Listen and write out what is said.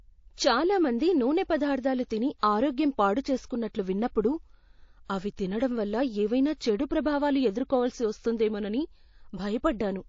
చాలా మంది నూనె పదార్థాలు తిని ఆరోగ్యం పాడు చేసుకున్నట్లు విన్నప్పుడు, అవి తినడం వల్ల ఏవైనా చెడు ప్రభావాలు ఎదుర్కోవాల్సి వస్తుందేమోనని భయపడ్డాను.